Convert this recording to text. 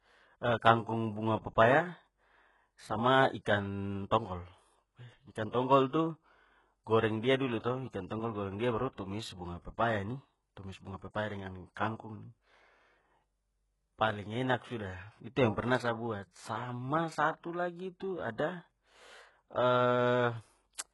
kangkung bunga pepaya sama ikan tongkol. Ikan tongkol tu goreng dia dulu to, ikan tongkol goreng dia baru, bunga pepaya nih tumis dengan kangkung, paling enak sudah! Itu yang pernah sa buat. Sama, satu lagi itu ada